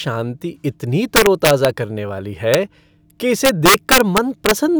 शांति इतनी तरोताजा करने वाली है कि इसे देख कर मन प्रसन्न